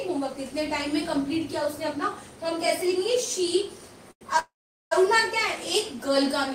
homework कितने time में complete किया उसने अपना तो हम कैसे लिखेंगे शी अरुणा क्या है एक गर्ल का नहीं